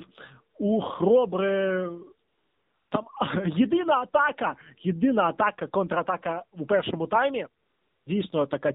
У хробре там єдина атака, єдина атака, контратака у першому таймі. Дійсно така